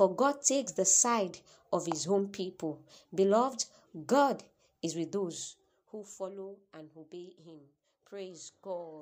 for God takes the side of his own people. Beloved, God is with those who follow and obey him. Praise God.